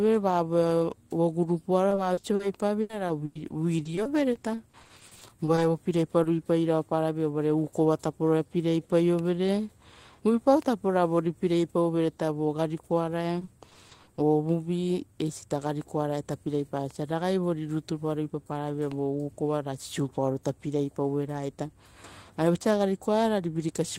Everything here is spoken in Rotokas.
vavoea vo makea gurupua ia vavoisa ipa vira ra wini overeeta. Uva evo pilai paita ruipairao paraveira uva ukova taporo iaita pilai paiovere, uruipau tapora vori pilai paure vo rarikoaraia o ovuvi eisita rarikoa raia pilaipasa ragai vori rutupa rupapara vo ukova ra sisiupaoro ita pilai pauera ita ari vosa rarikoaita ra